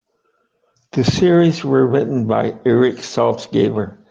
The series were written by Erik Saltzgaber